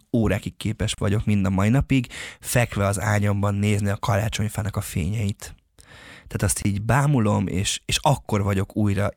órákig képes vagyok mind a mai napig fekve az ágyamban nézni a karácsonyfának a fényeit. Tehát azt így bámulom, és, és akkor vagyok újra